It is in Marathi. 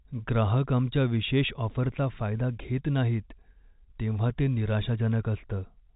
ग्राहक आमच्या विशेष ऑफरचा फायदा घेत नाहीत तेव्हा ते निराशाजनक असतं.